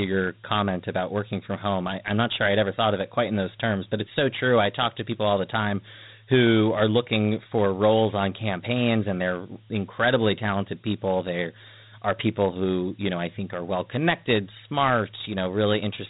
your comment about working from home. I, am not sure I'd ever thought of it quite in those terms, but it's so true. I talk to people all the time who are looking for roles on campaigns and they're incredibly talented people. They are people who, you know, I think are well connected, smart, you know, really